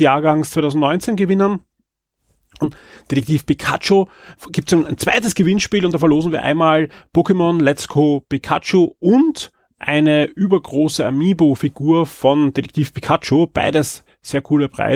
Jahrgangs 2019 gewinnen. Und Detektiv Pikachu gibt's ein, ein zweites Gewinnspiel und da verlosen wir einmal Pokémon Let's Go Pikachu und eine übergroße Amiibo-Figur von Detektiv Pikachu. Beides sehr coole Preise.